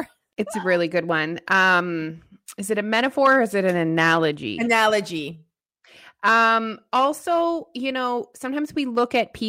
It's a really good one. Um, is it a metaphor or is it an analogy? Analogy. Um, also, you know, sometimes we look at